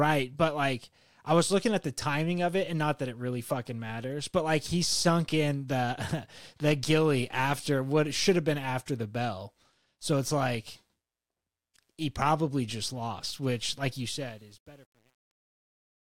right, but like I was looking at the timing of it, and not that it really fucking matters, but like he sunk in the the gilly after what it should have been after the bell, so it's like he probably just lost, which, like you said, is better for him taking the DQ.